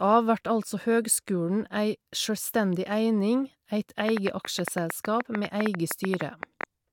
av vert altså høgskulen ei sjølvstendig eining , eit eige aksjeselskap med eige styre.